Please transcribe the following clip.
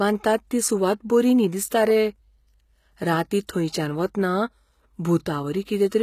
बांदतात ती सुवात बरी न्ही दिसता रे. रातीं थंयच्यान वतना भूतावरी कितें तरी